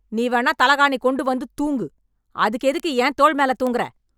நீ வேணா தலகாணி கொண்டு வந்து தூங்கு அதுக்கு எதுக்கு ஏன் தோல் மேல தூங்குற